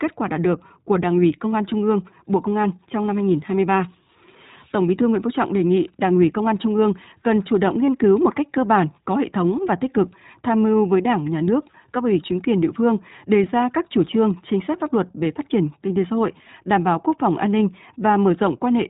kết quả đạt được của Đảng ủy Công an Trung ương, Bộ Công an trong năm 2023. Tổng Bí thư Nguyễn Phú Trọng đề nghị Đảng ủy Công an Trung ương cần chủ động nghiên cứu một cách cơ bản, có hệ thống và tích cực, tham mưu với Đảng, Nhà nước, cấp ủy chính quyền địa phương đề ra các chủ trương, chính sách pháp luật về phát triển kinh tế xã hội, đảm bảo quốc phòng an ninh và mở rộng quan hệ